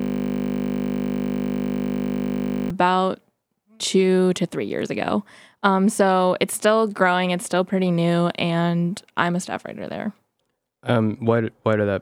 about two to three years ago. Um, so it's still growing. It's still pretty new, and I'm a staff writer there. Um, why why did that